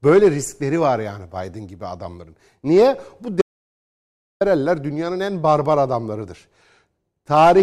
Böyle riskleri var yani Biden gibi adamların. Niye? Bu liberaller dünyanın en barbar adamlarıdır tarih